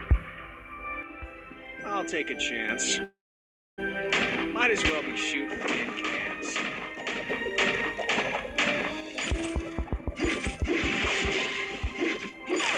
I'll take a chance. Might as well be shooting tin cans.